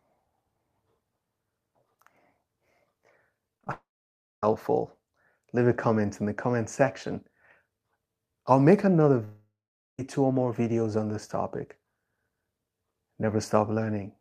I helpful. Leave a comment in the comment section. I'll make another two or more videos on this topic. Never stop learning.